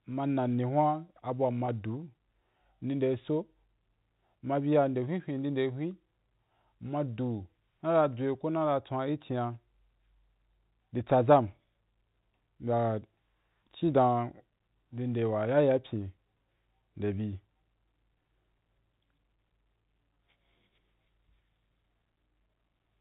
Mma nani hun’a, abu wan mmadu ndi de so, mma bi ya nde hwen hwen mmaɗu naira dwa naira twa’a i chin a i tsazam bya ci don ndi de wa yaya pyin de bi,